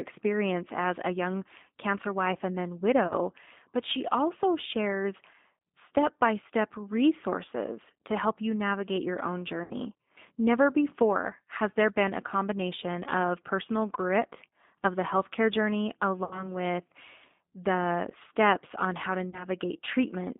experience as a young cancer wife and then widow, but she also shares step-by-step resources to help you navigate your own journey. Never before has there been a combination of personal grit of the healthcare journey along with the steps on how to navigate treatment,